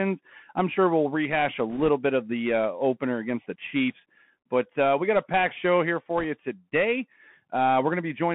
I'm sure we'll rehash a little bit of the uh, opener against the Chiefs. But uh, we got a packed show here for you today. Uh, we're going to be joined